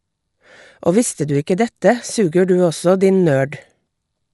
Og visste du ikke dette, suger du også, din nørd!